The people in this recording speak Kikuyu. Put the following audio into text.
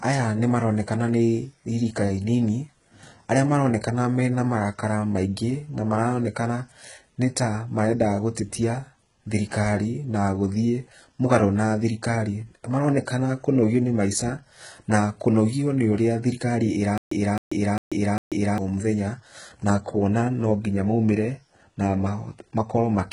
Aya nĩ maronekena nĩ rika inini, arĩa maronekana mena marakara maingĩ, na maronekana nĩ ta marenda gũtetia thirikari, na gũthiĩ mũgarũ na thirikari. Nĩ maronekena kũnogio nĩ maica na kũnogio nĩ ũrĩa thirikari o mũthenya, na kuona no nginya maumĩre na makorwo